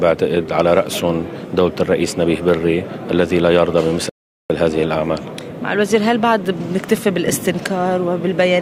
بعتقد على رأس دولة الرئيس نبيه بري الذي لا يرضى بمثل هذه الأعمال مع الوزير هل بعد بنكتفي بالاستنكار وبالبيانات